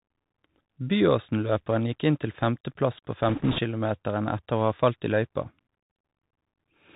Byåsen-løperen gikk inn til femteplass på 15-kilometeren etter å ha falt i løypa.